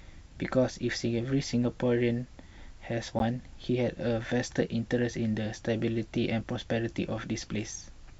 because if every Singaporean has one he has a vested interest in the stability and prosperity of this place